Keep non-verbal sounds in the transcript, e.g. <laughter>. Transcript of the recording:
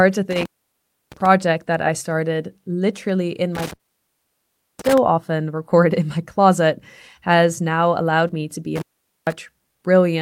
to project that I started literally in often <laughs> record in my closet has now allowed me to be such brilliant